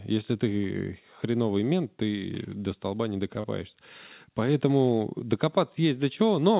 если ты хреновый мент, ты до столба не докопаешься. Поэтому докопаться есть до чего, но